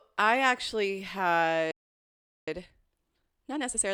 I actually had, not necessarily,